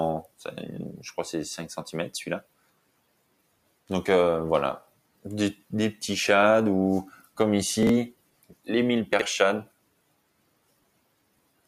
en, je crois c'est 5 cm celui-là. Donc euh, voilà, des, petits shads ou comme ici, les mille paires shad